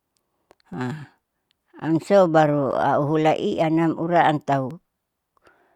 am sou baru au hula ianam uraan tau